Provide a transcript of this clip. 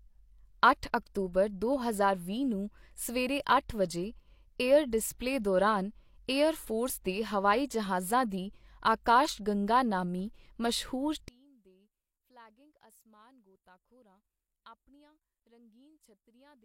ਅੱਠ ਅਕਤੂਬਰ, ਦੋ ਹਜ਼ਾਰ ਵੀਹ ਨੂੰ ਸਵੇਰੇ ਅੱਠ ਵਜੇ, ਏਅਰ ਡਿਸਪਲੇ ਦੌਰਾਨ ਏਅਰ ਫੋਰਸ ਦੇ ਹਵਾਈ ਜਹਾਜ਼ਾਂ ਦੀ ਆਕਾਸ਼ ਗੰਗਾ ਨਾਮੀ ਮਸ਼ਹੂਰ ਟੀਮ ਦੇ ਫ਼ਲੈਗਿੰਗ ਅਸਮਾਨ ਗੋਤਾਖੋਰਾਂ, ਆਪਣੀਆਂ ਰੰਗੀਨ ਛੱਤਰੀਆਂ ਦੇ